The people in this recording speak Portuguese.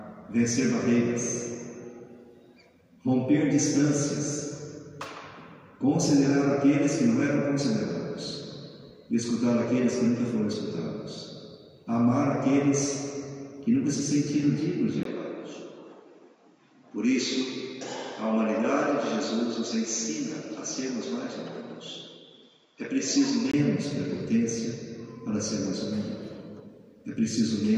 vencer barreiras, romper distâncias, considerar aqueles que não eram considerados, escutar aqueles que nunca foram escutados, amar aqueles que nunca se sentiram dignos de amados. Por isso, a humanidade de Jesus nos ensina a sermos mais humanos é preciso menos prepotência para sermos menos. É preciso